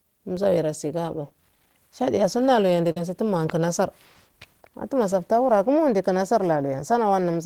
shade yaso nnalu yaye ndudesatun ma kunassar batuma susakurar